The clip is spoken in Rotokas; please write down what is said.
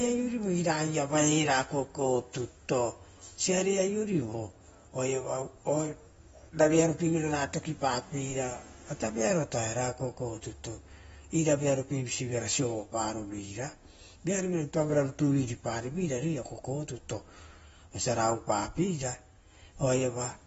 aiorivoi ira iva era kokotuto sare aiorivo ra vearopievira ratokipari ata vearotoa era kokotuto era vearopie visive ora siovo paroveira, vearo vira rutu auero rutu uiripare vire era kokotato vosia ra aiopa peira oaia